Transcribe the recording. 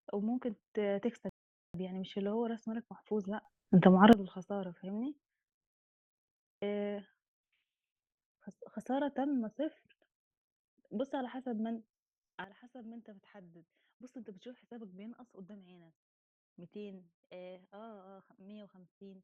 وممكن ت- تكسب يعني مش اللي هو راس مالك محفوظ لا انت معرض للخساره فاهمني آه، خس- خساره تامه صفر بص على حسب من على حسب ما انت بتحدد بص انت بتشوف حسابك بينقص قدام عينك 200 اه اه آه، 150